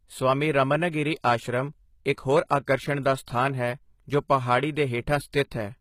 ਸਵਾਮੀ ਰਾਮਨਗਿਰੀ ਆਸ਼ਰਮ ਇੱਕ ਹੋਰ ਆਕਰਸ਼ਣ ਦਾ ਸਥਾਨ ਹੈ, ਜੋ ਪਹਾੜੀ ਦੇ ਹੇਠਾਂ ਸਥਿਤ ਹੈ।